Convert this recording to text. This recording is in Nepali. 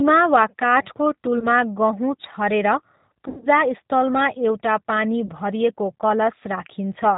वा काठको टुलमा गहुँ छरेर पूजास्थलमा एउटा पानी भरिएको कलश राखिन्छ।